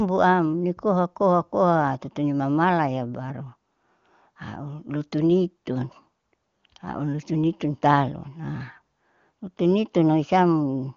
nibumbuam nikoa koha koha tutuni mamala ya baru, au hutunitu talu hutunitu loisiam